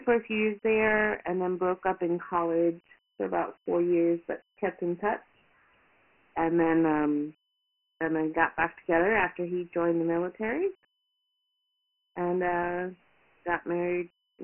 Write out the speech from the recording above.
for a few years there and then broke up in college for about four years but kept in touch and then um, and then got back together after he joined the military and uh, got married